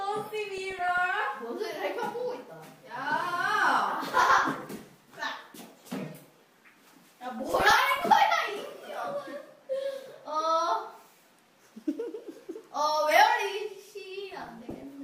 Don't see mirror. Oh, where is she? Huh?